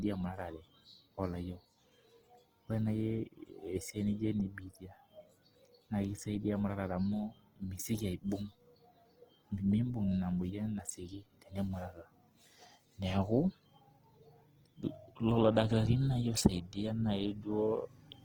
emuratre oo layiok. Ore naji eisia naijo ena biitia naa kisaidia emuratare amu meesioki aibung' mibung' ina moyian asioki tenimurata neeku lelo dakitarini osaidia naji duo